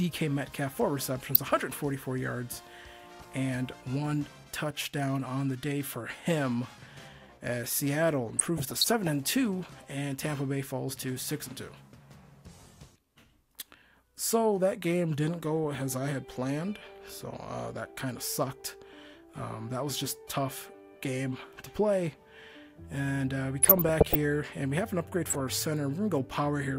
DK Metcalf, four receptions, 144 yards, and one touchdown on the day for him. As Seattle improves to 7 and 2, and Tampa Bay falls to 6 and 2. So that game didn't go as I had planned, so uh, that kind of sucked. Um, that was just tough game to play. And uh, we come back here and we have an upgrade for our center. We're going to go power here